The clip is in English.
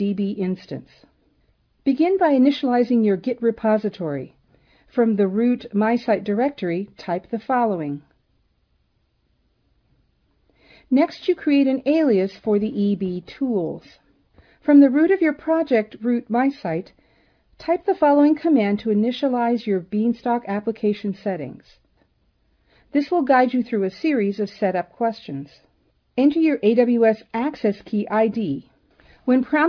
DB instance. Begin by initializing your Git repository. From the root MySite directory, type the following. Next, you create an alias for the EB tools. From the root of your project, root MySite, type the following command to initialize your Beanstalk application settings. This will guide you through a series of setup questions. Enter your AWS access key ID. When prompted